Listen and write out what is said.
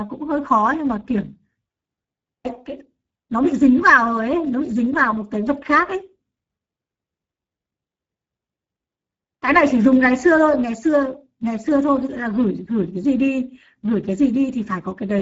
cũng hơi khó nhưng mà kiểu nó bị dính vào rồi ấy, nó bị dính vào một cái vật khác ấy. cái này chỉ dùng ngày xưa thôi ngày xưa ngày xưa thôi ví dụ là gửi gửi cái gì đi gửi cái gì đi thì phải có cái